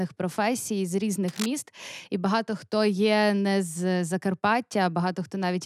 професій, з різних міст. І багато хто є не з Закарпаття, багато хто навіть